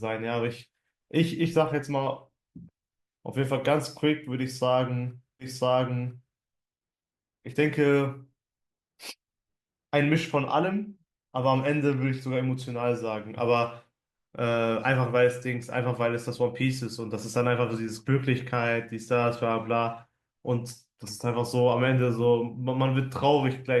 sein. Ja, aber ich, ich, ich sage jetzt mal, auf jeden Fall ganz quick würde ich sagen, ich denke. ein Misch von allem, aber am Ende würde ich sogar emotional sagen. Aber äh, einfach weil es Dings, einfach weil es das One Piece ist und das ist dann einfach so dieses Glücklichkeit, dies, das, bla bla. Und das ist einfach so am Ende so, man, man wird traurig